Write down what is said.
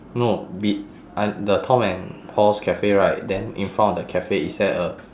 no be~ uh the tom and paul's cafe right then in front of the cafe is there a